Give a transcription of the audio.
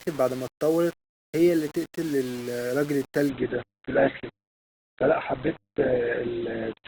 بعد ما اتطورت هي اللي تقتل الراجل التلجي ده في الآخر فلا حبيت آه، ال-